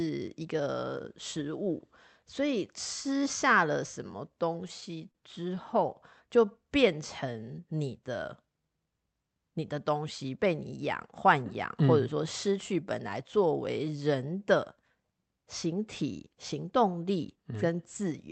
是一个食物，所以吃下了什么东西之后，就变成你的你的东西，被你养豢养，或者说失去本来作为人的形体、行动力跟自